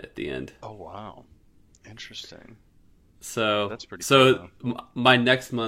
at the end. Oh wow, interesting. So that's pretty. So cool, m- my next month